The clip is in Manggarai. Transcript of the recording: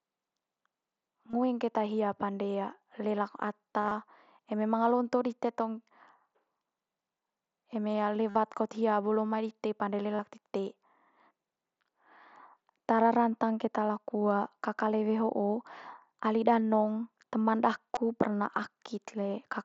ngoeng keta hia pande lelak ata, eme manga lonto dite tong eme lewat kaut hia bolo mai dite pande lelak tite. Tara rantang keta laku kaka lewe ho'o ali danong teman daku perna akit le kaka